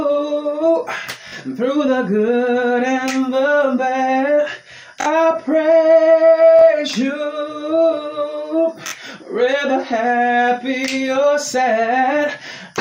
Through the good and the bad, I praise you. Whether happy or sad,